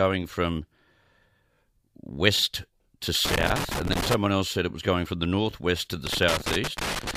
going from west to south, and then someone else said it was going from the northwest to the southeast.